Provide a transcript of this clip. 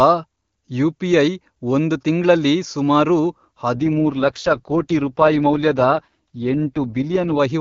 UPI ಒಂದ್ ತಿಂಗ್ಳಲ್ಲಿ ಸುಮಾರು ಹದಿಮೂರ್ ಲಕ್ಷ ಕೋಟಿ ರೂಪಾಯಿ ಮೌಲ್ಯದ ಎಂಟು ಬಿಲಿಯನ್